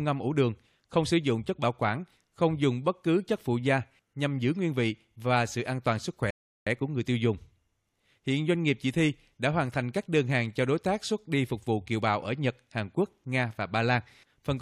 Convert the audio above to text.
ngâm ủ đường, không sử dụng chất bảo quản, không dùng bất cứ chất phụ gia nhằm giữ nguyên vị và sự an toàn sức khỏe của người tiêu dùng. Hiện doanh nghiệp chị Thi đã hoàn thành các đơn hàng cho đối tác xuất đi phục vụ kiều bào ở Nhật, Hàn Quốc, Nga và Ba Lan. Phần